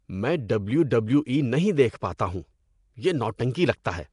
میں W W E نہیں دیکھ پاتا ہوں۔ یہ نوٹنکی لگتا ہے۔